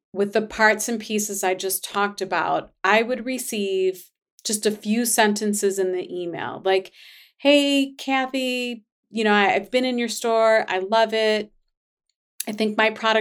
with the parts and pieces I just talked about, I would receive just a few sentences in the email like, Hey, Kathy, you know, I, have been in your store. I love it. I think my products